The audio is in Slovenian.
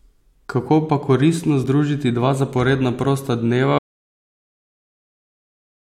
Kako pa koristno združiti dva zaporedna prosta dneva,